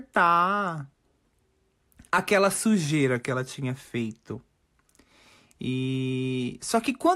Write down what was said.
descartar aquela sujeira que ela tinha feito. E só que quando